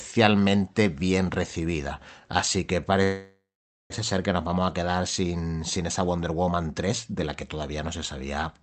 especialmente bien recibida. Así que parece ser que nos vamos a quedar sin, sin esa Wonder Woman 3, de la que todavía no se sabía